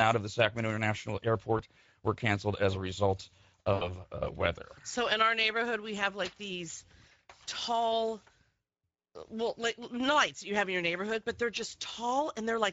out of the Sacramento International Airport were canceled as a result of uh, weather. So, in our neighborhood, we have like these tall well, like lights you have in your neighborhood, but they're just tall and they're like